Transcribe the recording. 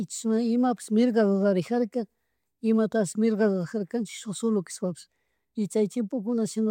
chishna imapish mirgka rurarijarka imatashi mirgakurajarkanchich shuk solo kashpapish y chay chimpukuna